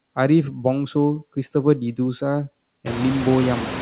Ariff Bongso Christopher De Souza and Lim Bo Yam